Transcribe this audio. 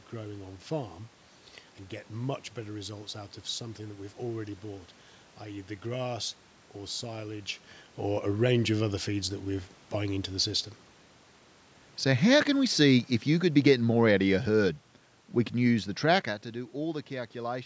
growing on farm and get much better results out of something that we've already bought, i.e., the grass or silage or a range of other feeds that we're buying into the system. So, how can we see if you could be getting more out of your herd? We can use the tracker to do all the calculations.